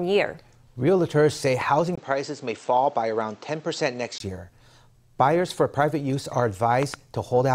year. Realtors say housing prices may fall by around 10% next year. Buyers for private use are advised to hold